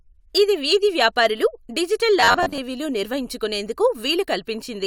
ఇది వీధి వ్యాపారులు డిజిటల్ లావాదేవీలు నిర్వహించుకునేందుకు వీలు కల్పించింది.